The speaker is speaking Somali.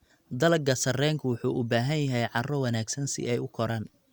Dalagga sarreenku wuxuu u baahan yahay carro wanaagsan si ay u koraan.